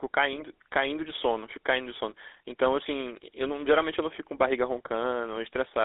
caindo, caindo de sono, fico caindo de sono. Então, assim, eu não, geralmente eu não fico com barriga roncando, estressado.